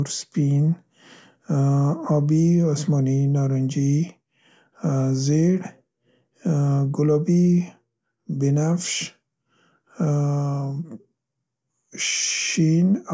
سپین، ا، ابي، اسماني، نارنجي، زیړ، ګلابي، بنفش، ا، ا، شین